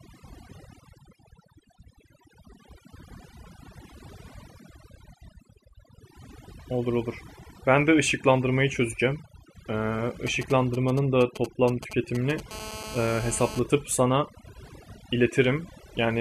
Olur olur. Ben de ışıklandırmayı çözeceğim. Ee, ışıklandırmanın da toplam tüketimini e, hesaplatıp sana iletirim. Yani